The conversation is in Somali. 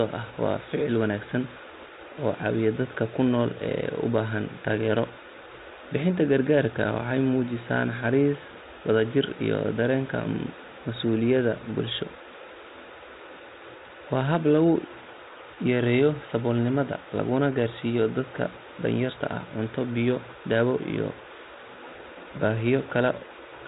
ah waa ficil wanaagsan oo caawiya dadka nugul ee u baahan taageero. Bixinta gargaarka waxay muujisaa naxariis, wadajir iyo dareenka mas’uuliyadda bulsho. Waa hab lagu yareeyo saboolnimada laguna gaarsiiyo dadka danyarta ah cunto, biyo, daawo iyo baahiyo kale